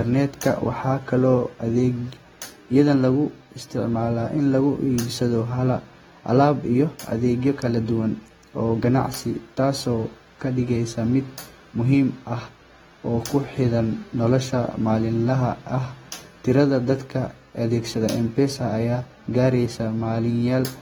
duwan sida biilasha korontada, biyaha, iyo internetka. Waxaa kaloo adeeggan lagu isticmaalaa in lagu iibsado alaab iyo adeegyo kala duwan oo ganacsi, taasoo ka dhigaysa mid muhiim ah oo ku xidhan nolosha maalinlaha ah. Tirada dadka adeegsada M-Pesa ayaa gaaraysa malaayiin,